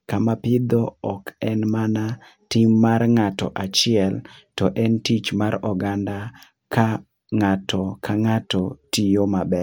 kama pidho ok en mana ting' mar ng'ato achiel to en tich mar oganda ka ng'ato ka ng'ato tiyo ma